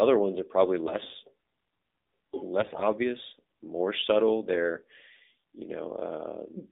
other ones are probably less less obvious, more subtle. They're you know uh,